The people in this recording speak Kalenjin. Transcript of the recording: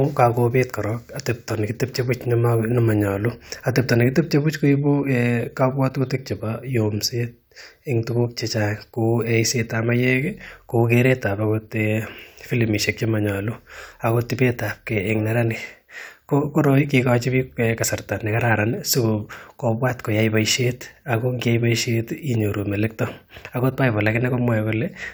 kagobet korong atebto nekitebye buch , atebto nekitebye buch koibu kobwotuutik chebo yomset en tuugk che chang, kou yeiset ab maiywek kou keret ab filimishek che monyolu, agot ibet abge en neranik. KO koroi kiigochi biik kasarta nekararan sikobwat koyai boisiiet ago ngeyai boisiet inyoru melekto. Agot Bible agine komowoe kole